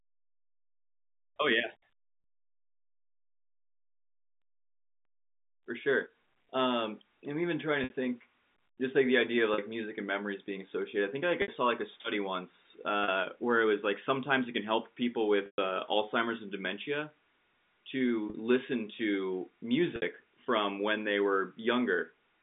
Oh yeah, for sure. Um, I'm even trying think, just like the idea of like music and memories being associated. I think like saw like a study once uh, where it was like sometimes it can help people with uh, Alzheimer's and dementia to listen to music from when they were younger